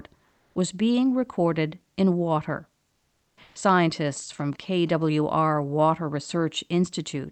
was being recorded in water. Scientists from KWR Water Research Institute